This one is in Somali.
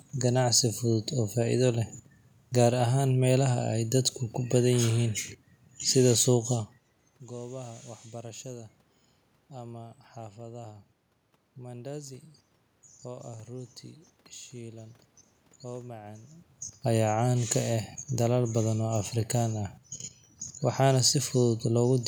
ganacsi fudud oo faa’iido leh, gaar ahaan meelaha ay dadku ku badan yihiin sida suuqa, goobaha waxbarashada, ama xaafadaha. Mandazi, oo ah rooti shiilan oo macaan, ayaa caan ka ah dalal badan oo Afrikaan ah, waxaana si fudud loogu